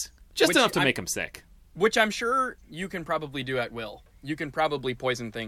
Just which enough to I'm, make them sick. Which I'm sure you can probably do at will. You can probably poison